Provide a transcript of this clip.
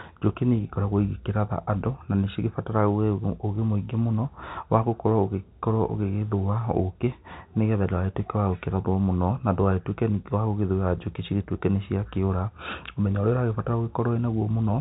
njũkĩ nĩ igĩkoragwo igĩkĩratha andũ na nĩ cigĩbataraga ũgĩ mũingĩ mũno wa gũkorwo ũgĩgĩthũa ũkĩ, nĩgetha ndũgagĩtũĩke wa gũkĩrathwo mũno na ndũgagĩtũĩke ningĩ wa gugĩthũya njũkĩ cigatũĩke nĩ ciakĩũra. Ũmenyo ũrĩa ũragĩbatara gũgĩkorwo wĩ nagũo mũno,